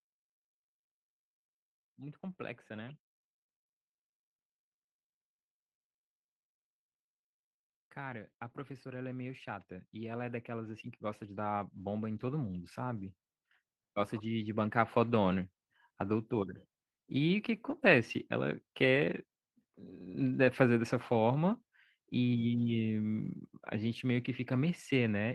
muito complexa, né? Cara, a professora ela é meio chata e ela é daquelas assim que gosta de dar bomba em todo mundo, sabe? Gosta de, de bancar a fodona, a doutora. E o que que acontece? Ela quer né, fazer dessa forma e hum, a gente meio que fica à mercê, né?